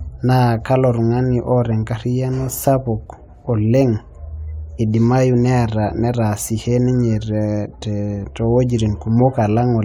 na kalo tungani oata enkariano sapuk oleng edimayu netaasishe ninye towoitin kumok qlang